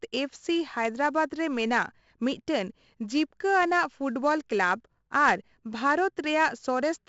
FC Hyderabad ᱨᱮ ᱢᱮᱱᱟᱜ ᱢᱤᱫᱴᱟᱝ ᱡᱤᱯᱠᱤᱟᱱᱟᱜ ᱯᱷᱩᱴᱵᱚᱞ ᱠᱮᱞᱟᱵ ᱟᱨ ᱵᱷᱟᱨᱚᱛ ᱨᱮᱭᱟᱜ ᱥᱚᱨᱮᱥᱼᱛᱷᱟᱨ